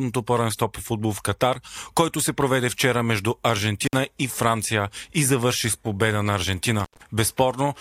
първенство по футбол в Катар, който се проведе вчера между Аржентина и Франция и завърши с победа на Аржентина. Безспорно,